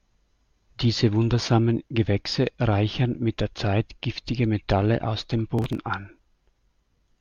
Diese wundersamen Gewächse reichern mit der Zeit giftige Metalle aus dem Boden an.